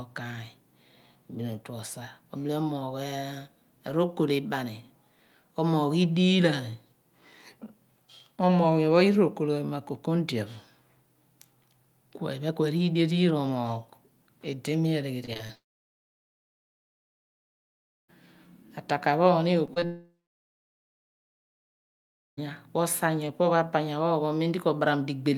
okenyaam bin otu osa obile omoogh rokole ibani omoogh idiilaany omoogh nyopho yira ro kul ghan bo mu koko ndia ku iphen ku arildien di yira oomogh idi mi augheri aam ataka pho ooni ku ku osa nyopo pho apanya pho ophon opho ku obaram digbele